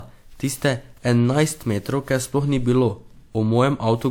tiste enajstmetrovke sploh ni bilo, o mojem